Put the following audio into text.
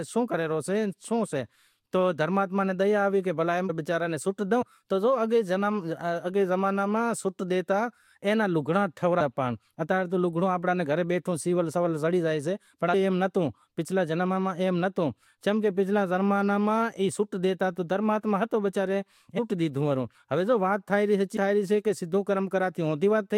سوں کرے ریو سے سوں سے تو دھرماتما نی خبر پڑی وچارے ناں سرت ڈوں تو زو اگے زماناں ماں سرتے کہ س ڈیتا تو ایوا لگڑا ٹھراوتا اتارے تو آنپڑاں ناں گھرے بیٹھو سیول زڑے پر اگے ایم نتھو پچھلاں زنماں ماں ایم نتھو چم کہ پچھلاں دھرماں ماں سٹ ڈیتو کہ ہوے وات تھے زائے کہ سدہو کرم کرا ے